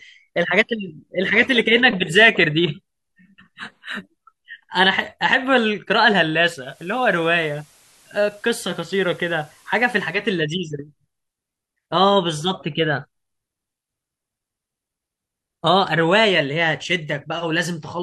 الحاجات ال... الحاجات اللي كأنك بتذاكر دي انا أح... احب القراءة الهلاسة اللي هو رواية آه، قصة قصيرة كده حاجة في الحاجات اللذيذة دي اه بالظبط كده اه رواية اللي هي هتشدك بقى ولازم